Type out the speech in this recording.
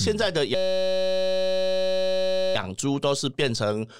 现在的养猪都是变成